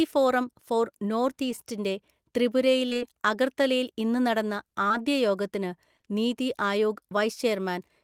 forum for‍ north ഈസ്റ്റിന്റെ ത്രിപുരയിലെ അഗര്ത്തലയില്‍ ഇന്നു നടന്നആദ്യ യോഗത്തിന് നീതി ആയോഗ് വൈസ് ചെയര്മാന്‍